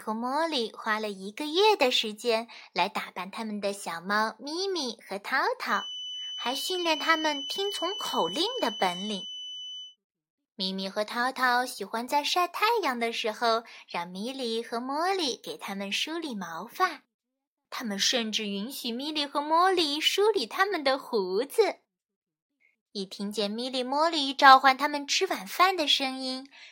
和茉莉花了一个月的时间来打扮他们的小猫咪咪和涛涛，还训练他们听从口令的本领。咪咪和涛涛喜欢在晒太阳的时候，让米莉和茉莉给他们梳理毛发。他们甚至允许米莉和茉莉梳理他们的胡子。一听见米莉、茉莉召唤他们吃晚饭的声音，